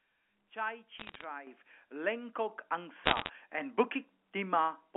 Chai Chee Drive Lengkok Angsa and Bukit Timah